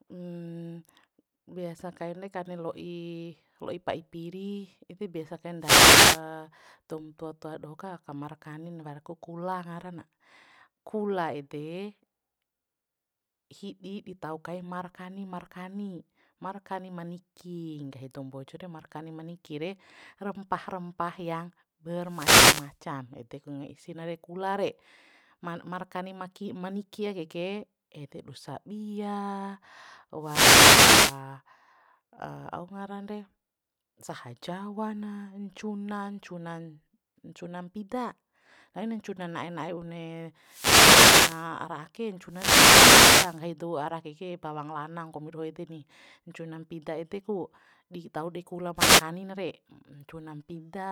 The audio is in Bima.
biasa kain re kani lo'i lo'i pa'i piri ede biasa kain ndawi ba doum tua tua doho ka ka mara kanin wara ku kula ngara na kula ede hibi di tau kai markani markani, markani maniki nggahi dou mbojo re markani maniki re rempah rempah yang bermacam macam ede ku ngisi na re kula re man markani makin maniki ake ke ede du sabia wara au ngaran re saha jawa na ncuna ncunan ncuna mpida aini ncuna na'e na'e bune bune ncuna ara ake ncunan re ncuna mpida nggahi dou ara ake ke bawang lanang kombi doho ede ni ncuna mpida ede ku di tau dei kula marakanina re ncuna mpida